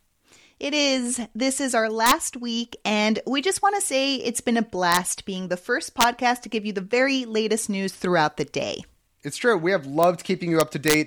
It is. This is our last week, and we just want to say it's been a blast being the first podcast to give you the very latest news throughout the day. It's true. We have loved keeping you up to date,